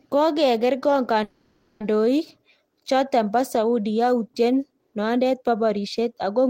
Kokerkong kondoik choton bo Saudia youtiet nonden bo borisiet ako